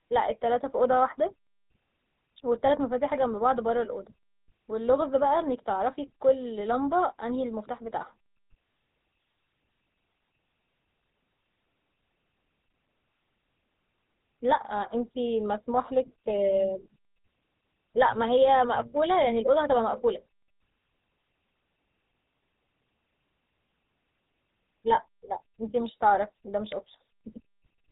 لا التلاتة في أوضة واحدة والتلات مفاتيح جنب بعض بره الأوضة واللغز بقى انك تعرفي كل لمبة انهي المفتاح بتاعها لا انتي مسموح لك آه، لا ما هي مقفولة يعني الأوضة هتبقى مقفولة لا لا انتي مش تعرفي ده مش اوبشن